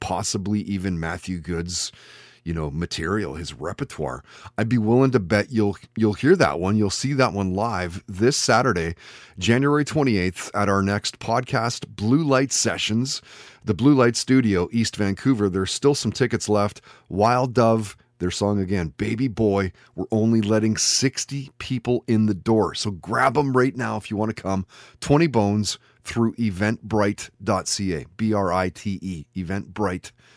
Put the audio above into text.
possibly even Matthew Good's you know, material, his repertoire. I'd be willing to bet you'll you'll hear that one, you'll see that one live this Saturday, January 28th at our next podcast Blue Light Sessions, the Blue Light Studio, East Vancouver. There's still some tickets left. Wild Dove their song again, Baby Boy. We're only letting 60 people in the door. So grab them right now if you want to come. 20 bones through eventbrite.ca, B R I T E, eventbrite.ca